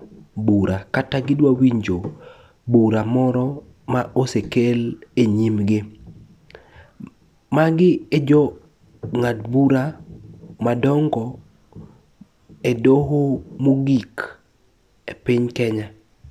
bura kata gidwa winjo bura moro ma osekel e nyimgi. Magi e jo ng'ad bura madongo e doho mogik e piny Kenya